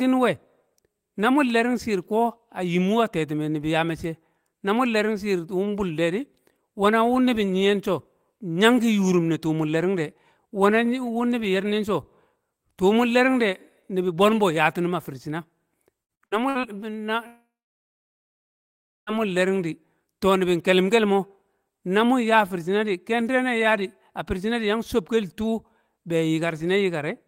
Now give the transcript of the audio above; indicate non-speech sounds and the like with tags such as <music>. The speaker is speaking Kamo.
kin nwe- nwe mun lering shiir ko fim wu a tetume ibi yaa mecce, a mu lerig shiir tuu bul di, we a wu nibi nyiyen so, nyanki yurumne tuu mun lering de nwo na wo nibi yernin so, tuu mun lering de nibi bon bo yaa ti num a firshina. na mun <noise> mun lering di nkelum kel mo, na mun ya firshina di, ke dire nan yaa di, a fir shima di yang chob kel tuu be yikar shim yikar e